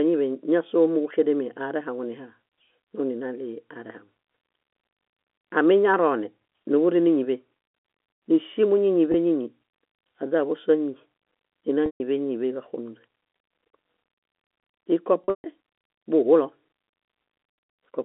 ñíḃeñ ñásoo múġuxedemi arehaŋunihaa, nuni nalii aerehaŋu. Amiñaroone, niġurini ñíḃeñ. Níŝimu ñíñiḃeñiñi aźaḃosu áñi. Nina ñíñiḃeñiñi niḃeġaxonuźe. Ikopule, buhulom. Ikopule,